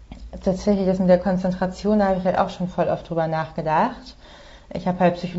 Tatsächlich, das mit der Konzentration, da habe ich halt auch schon voll oft drüber nachgedacht. Ich habe halt